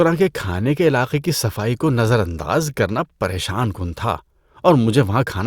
کے کھانے کے علاقے کی صفائی کو نظر انداز کرنا پریشان کن تھا اور مجھے وہاں کھانا